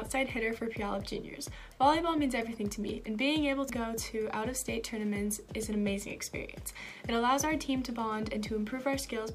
outside hitter for Puyallup Juniors. Volleyball means everything to me and being able to go to out-of-state tournaments is an amazing experience. It allows our team to bond and to improve our skills